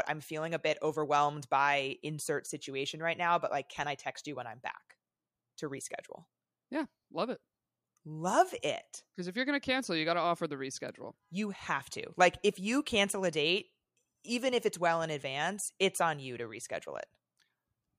I'm feeling a bit overwhelmed by insert situation right now, but like, can I text you when I'm back to reschedule? Yeah, love it love it. Because if you're going to cancel, you got to offer the reschedule. You have to. Like, if you cancel a date, even if it's well in advance, it's on you to reschedule it.